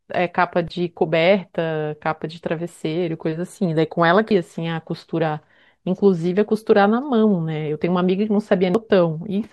É capa de coberta, capa de travesseiro, coisa assim. Daí com ela que assim a costurar, inclusive a costurar na mão, né? Eu tenho uma amiga que não sabia nem botão. E isso